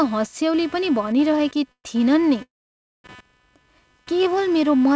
हँस्यौली पनि भनिरहेकी थिइनन् नि, केवल मेरो